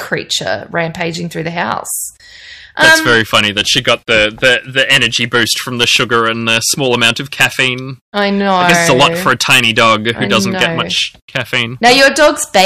creature rampaging through the house. That's um, very funny that she got the, the, the energy boost from the sugar and the small amount of caffeine. I know. I guess it's a lot for a tiny dog who I doesn't know. get much caffeine. Now your dog's